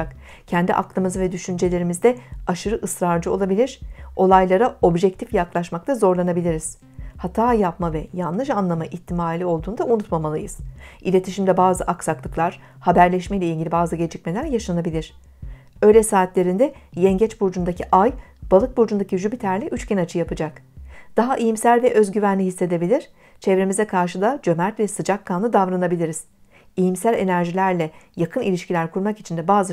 Kendi aklımızı ve düşüncelerimizde aşırı ısrarcı olabilir, olaylara objektif yaklaşmakta zorlanabiliriz. Hata yapma ve yanlış anlama ihtimali olduğunu da unutmamalıyız. İletişimde bazı aksaklıklar, haberleşme ile ilgili bazı gecikmeler yaşanabilir. Öğle saatlerinde Yengeç burcundaki Ay, Balık burcundaki Jüpiter'le üçgen açı yapacak daha iyimser ve özgüvenli hissedebilir, çevremize karşı da cömert ve sıcakkanlı davranabiliriz. İyimser enerjilerle yakın ilişkiler kurmak için de bazı